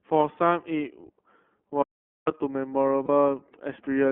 for some it was to memorable experience